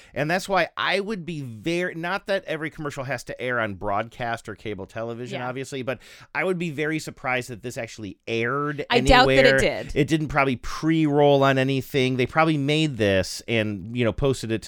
And that's why I would be very not that every commercial has to air on broadcast or cable television, yeah. obviously, but I would be very surprised that this actually aired. I doubt that it did. It didn't probably pre-roll on anything. They probably made this and you know posted it